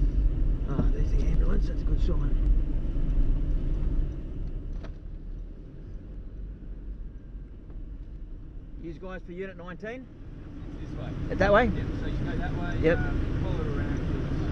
Ah, oh, there's the ambulance, that's a good sign. You guys for unit 19? It's this way. It's that way? Yep, so you go that way. Yep. Um, follow around.